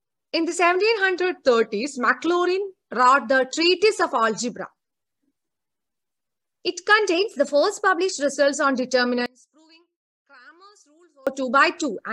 In the 1730s, Maclaurin wrote the Treatise of Algebra. It contains the first published results on determinants proving Cramer's rule for 2 by 2